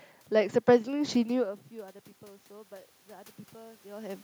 like surprisingly she knew a few other people also but the other people they all have